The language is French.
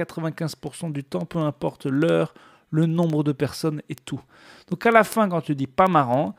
95% du temps, peu importe l'heure, le nombre de personnes et tout. Donc à la fin, quand tu dis pas marrant,